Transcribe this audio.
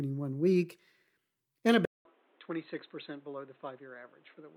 week and about 26% below the five year average for the